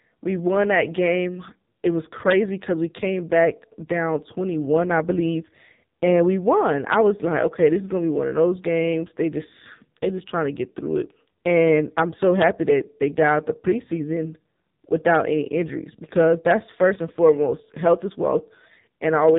We won that game. It was crazy because we came back down 21, I believe, and we won. I was like, okay, this is gonna be one of those games. They just they just trying to get through it. And I'm so happy that they got out the preseason without any injuries because that's first and foremost health is wealth. And I always